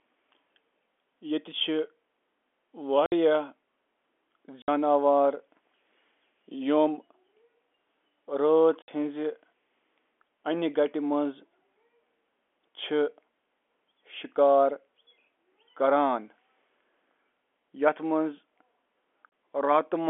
head گردش